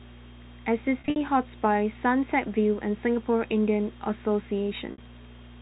Assisi Hospice Sunset View and Singapore Indian Association